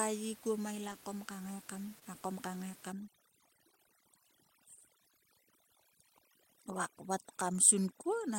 ka ngaikam va kvat ka msun kuon nera